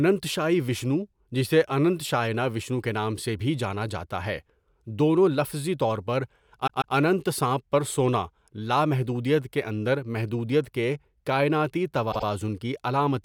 اننتشائی وشنو، جسے اننتشاینا وشنو کے نام سے بھی جانا جاتا ہے دونوں لفظی طور پر 'اننتا سانپ پر سونا'، لامحدودیت کے اندر محدودیت کے کائناتی توازن کی علامتی